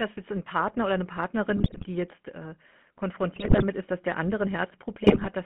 dass jetzt ein Partner oder eine Partnerin, die jetzt äh, konfrontiert damit ist, dass der andere ein Herzproblem hat,